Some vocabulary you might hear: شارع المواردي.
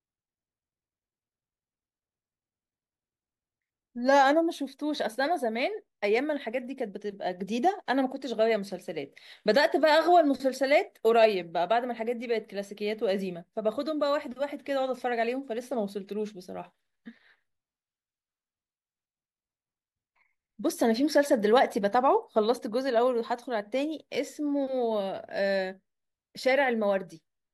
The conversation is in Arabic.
لا انا ما شفتوش اصل انا زمان ايام ما الحاجات دي كانت بتبقى جديده انا ما كنتش غاويه مسلسلات بدات بقى اغوى المسلسلات قريب بقى بعد ما الحاجات دي بقت كلاسيكيات وقديمه فباخدهم بقى واحد واحد كده واقعد اتفرج عليهم فلسه ما وصلتلوش بصراحه بص انا في مسلسل دلوقتي بتابعه خلصت الجزء الاول وهدخل على التاني اسمه آه شارع المواردي